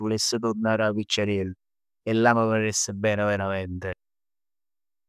vuless turnà da piccirill e là m' ne veress 'e ben veramente